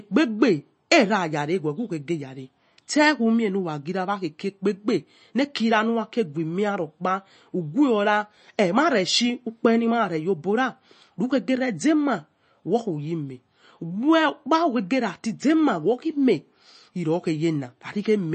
kepegbe era yare we ughinege yare, ulunea kepegbe le kira, uluwa kogume arokpa oguara eh i kela rashi ukpe re hi ma reshi yo bora zama wa khu yema we ro kpa ughu mati ye me, uzema workhi me hiye khaer kheme